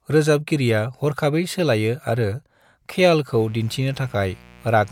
रोजाबगिरिया हरखाबै सोलायो आरो ख्यालखौ दिन्थिनो थाखाय